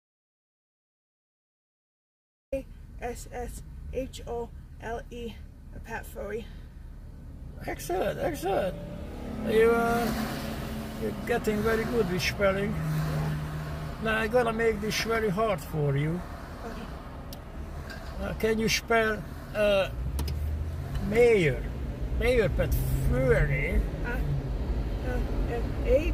A S S H O L E, Pat furry. Excellent, excellent. You are uh, you're getting very good with spelling. Now I'm gonna make this very hard for you. Okay. Uh, can you spell uh, mayor? Mayor, pat furry. Uh, uh, H